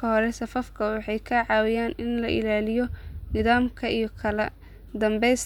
hore safafku waxay kaa caawinayaan in la ilaaliyo nidaamka iyo kala dambaynta